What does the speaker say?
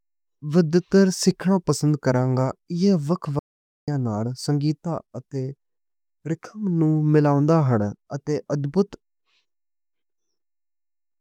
بہتر طریقے سے سکھنا پسند کراں گا۔ یہ وکھ طریقیاں نال سنگیت اتے رگ نوں ملاؤندا ہے۔ اتے ادبھُت